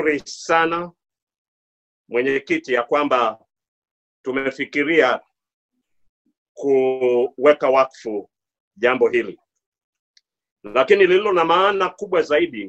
sana mwenyekiti, ya kwamba tumefikiria kuweka wakfu jambo hili, lakini lililo na maana kubwa zaidi